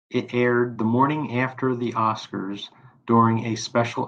It aired the morning after the Oscars, during a special